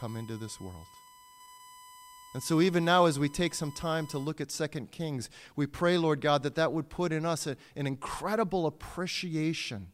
come into this world. And so, even now, as we take some time to look at 2 Kings, we pray, Lord God, that that would put in us a, an incredible appreciation